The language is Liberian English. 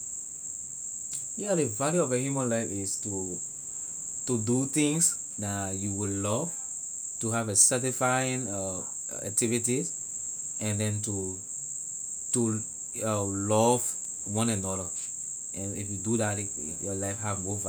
Yea ley value of ley human life is to to do things that you will love to have a satisfying activity and then to to lo- love one another snd if you do that ley your life have more